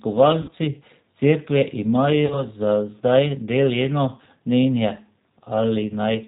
Obiskovalci cerkve imajo za zdaj deljeno mnenje, ali naj